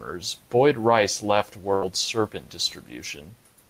rumours, Boyd Rice left World Serpent Distribution.